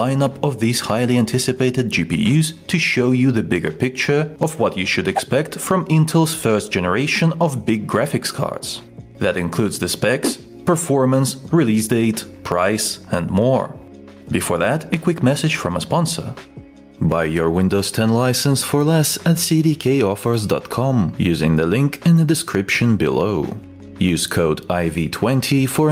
lineup of these highly anticipated GPUs to show you the bigger picture of what you should expect from Intel's first generation of big graphics cards. That includes the specs, performance, release date, price and more. Before that, a quick message from a sponsor. Buy your Windows 10 license for less at cdkoffers.com using the link in the description below. Use code IV20 for